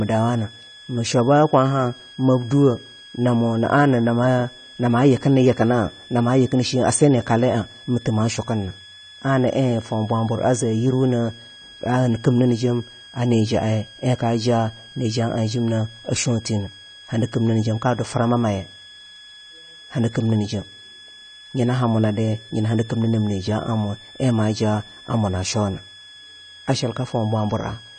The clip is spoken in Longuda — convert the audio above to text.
mii dowana mii shwaba kwanah mab duwoh na mu na ana noma nama yakin nii yakinna mahama yikin shien a seh ni ka lia mii thih mashukinnah ana en for bwabur a zii yirwune aa nii kimnimjem a nii ja en ka ja ni jaa jimme a shoh timeh hani kimnimjem ka du frama mayeh hani kimnimjem nyina ha munadii nyina hani kimninim naa ja amuna en maja a muna shoh nah enbe nyina naen ni shima shilka for bwabur